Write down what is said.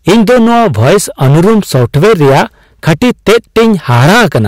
ᱤᱧᱫᱚ ᱱᱚᱣᱟ ᱵᱷᱚᱭᱮᱥ ᱩᱱᱩᱨᱩᱢ ᱥᱳᱯᱷᱴᱳᱭᱟᱨ ᱨᱮᱭᱟᱜ ᱠᱷᱟᱹᱴᱤ ᱛᱮᱫ ᱴᱮᱧ ᱦᱟᱦᱟᱲᱟ ᱟᱠᱟᱱᱟ